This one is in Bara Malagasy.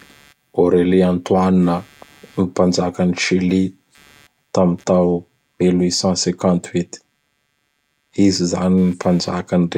Aurélie Antoine a; gny Mpanjakan'i Chilie tam tao mille huit cent cinquante huit. Izy zany gn Mpanjaka gn